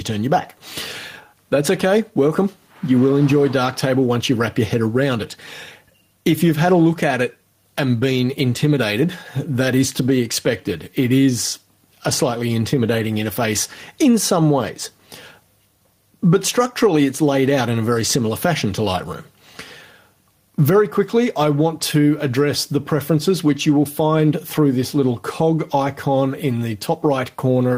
turn your back. That's okay, welcome. You will enjoy Darktable once you wrap your head around it. If you've had a look at it and been intimidated, that is to be expected. It is a slightly intimidating interface in some ways. But structurally, it's laid out in a very similar fashion to Lightroom. Very quickly, I want to address the preferences, which you will find through this little cog icon in the top right corner